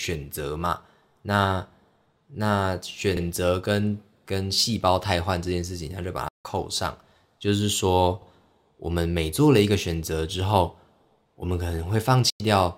选择嘛，那那选择跟。跟细胞汰换这件事情，他就把扣上，就是说，我们每做了一个选择之后，我们可能会放弃掉，